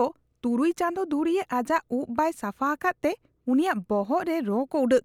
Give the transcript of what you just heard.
ᱫᱚ ᱛᱩᱨᱩᱭ ᱪᱟᱸᱫᱚ ᱫᱷᱩᱨᱤᱭᱟᱹ ᱟᱡᱟᱜ ᱩᱯ ᱵᱟᱭ ᱥᱟᱯᱷᱟ ᱟᱠᱟᱫ ᱛᱮ ᱩᱱᱤᱭᱟᱜ ᱵᱚᱦᱚᱜ ᱨᱮ ᱨᱚᱸ ᱠᱚ ᱩᱰᱟᱹᱜ